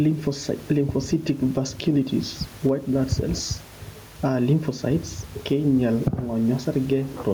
lymphocytic vasculitis, white blood cells (lymphocytes) keinyal ngonyo osarge